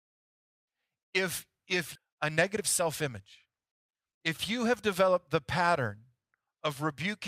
If if a negative self-image, if you have developed the pattern of rebuking